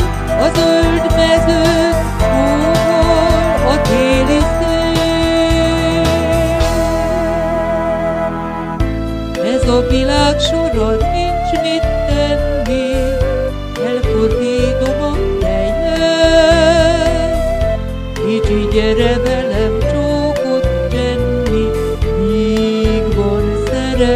a nincs mit tenni, elfordítom a fejhez. Kicsi, gyere velem csókot tenni, míg van